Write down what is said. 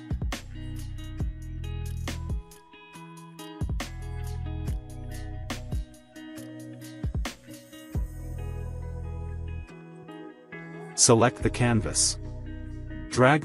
Select the canvas. Drag